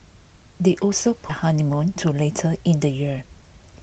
they also postponed honeymoon to later in the year